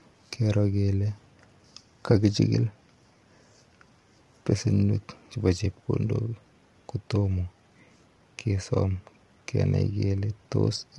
keroo kele kakichigil besenwek chebo chepkondok kotomo kesom kenai kele tos